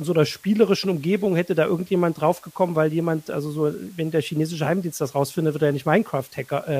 so einer spielerischen Umgebung, hätte da irgendjemand draufgekommen, weil jemand, also so, wenn der chinesische Heimdienst das rausfindet, wird er ja nicht Minecraft-Hacker, äh,